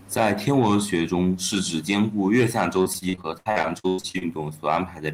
在天文学中是指兼顾月相周期和太阳周期运动所安排的